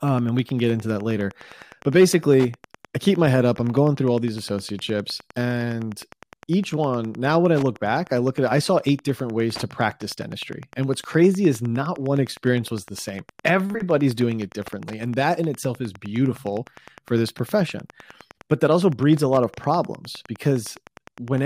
Um, and we can get into that later. But basically, I keep my head up. I'm going through all these associateships and each one now when i look back i look at it i saw eight different ways to practice dentistry and what's crazy is not one experience was the same everybody's doing it differently and that in itself is beautiful for this profession but that also breeds a lot of problems because when